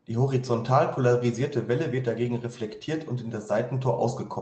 Die horizontal polarisierte Welle wird dagegen reflektiert und in das Seitentor ausgekoppelt